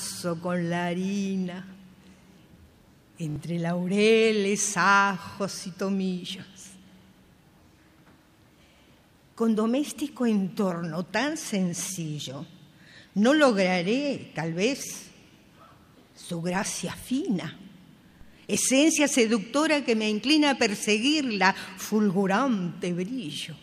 con la harina, entre laureles, ajos y tomillos. Con doméstico entorno tan sencillo, no lograré, tal vez, su gracia fina esencia seductora que me inclina a perseguirla, fulgurante brillo.